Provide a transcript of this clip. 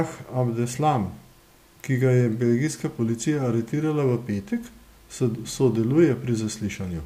Abdeslam, ki ga je belgijska policija aretirala v petek, sodeluje pri zaslišanju.